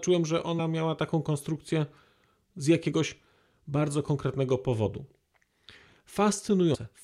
że ona miała taką konstrukcję z jakiegoś bardzo konkretnego powodu. Fascynujące.